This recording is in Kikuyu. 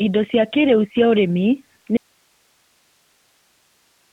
Indo cia kĩrĩu cia ũrĩmi